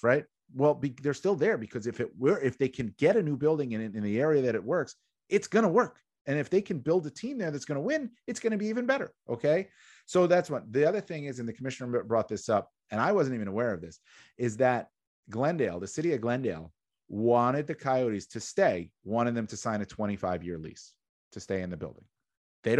Right? well be, they're still there because if it were if they can get a new building in in the area that it works it's going to work and if they can build a team there that's going to win it's going to be even better okay so that's one the other thing is and the commissioner brought this up and i wasn't even aware of this is that glendale the city of glendale wanted the coyotes to stay wanted them to sign a 25 year lease to stay in the building they